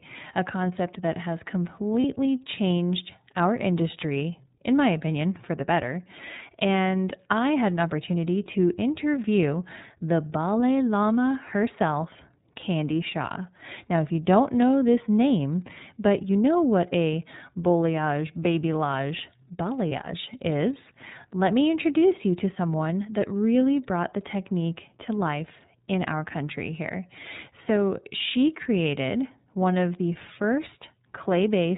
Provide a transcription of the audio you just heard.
A concept that has completely changed our industry in my opinion, for the better. And I had an opportunity to interview the Balay Lama herself, Candy Shaw. Now, if you don't know this name, but you know what a balayage, lage, balayage is, let me introduce you to someone that really brought the technique to life in our country here. So, she created one of the first clay based